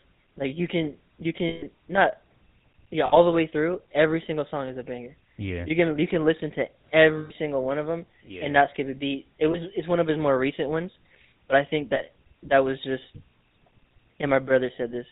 Like you can, you can not, yeah, all the way through. Every single song is a banger. Yeah, you can you can listen to every single one of them yeah. and not skip a beat. It was it's one of his more recent ones, but I think that that was just. And my brother said this,